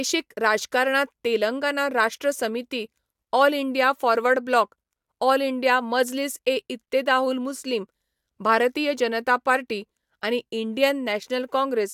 राजकारणांत Telangana Rashtra Samithi, All India Forward Bloc, All India Majlis e Ittehadul Muslimeen, Bharatiya Janata Party आनी Indian National Congress